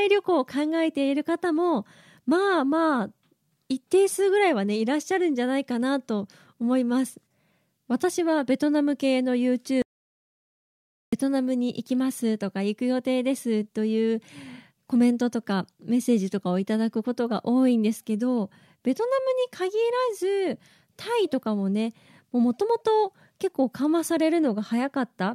旅行を考えている方もまあまあ一定数ぐらいはねいらっしゃるんじゃないかなと思います私はベトナム系の YouTuber ベトナムに行きますとか行く予定ですというコメントとかメッセージとかをいただくことが多いんですけどベトナムに限らずタイとかもねもともと結構緩和されるのが早かった、